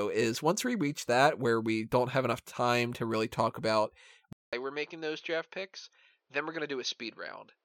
is once we reach that where we don't have enough time to really talk about why we're making those draft picks then we're going to do a speed round